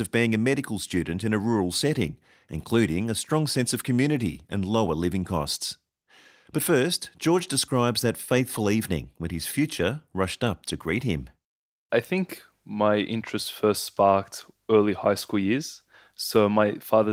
of being a medical student in a rural setting, including a strong sense of community and lower living costs. But first, George describes that faithful evening when his future rushed up to greet him. I think my interest first sparked early high school years. So my father's